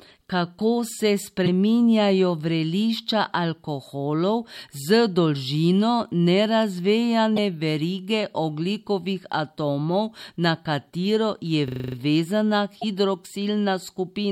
Kako se spreminjajo vrelišča alkoholov z dolžino nerazvejane verige ogljikovih atomov, na katero je vezana hidroksilna skupina?